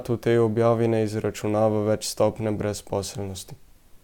v tej objavi ne izračunava več stopnje brezposelnosti.